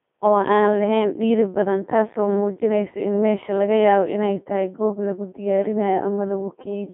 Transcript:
oo aan lahayn dhiiri badan taasoo muujineyso in meesha laga yaabo in ay tahay goob lagu diyaarinayo ama lagu tihiin